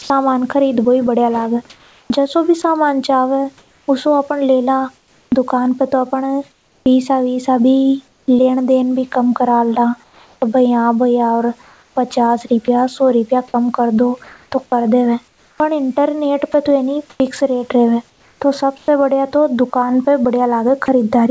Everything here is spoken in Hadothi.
सामान खरीद बो ही है। अपन कैसा भी समान खरीद ला ओर पैसे भी कम करवा ला।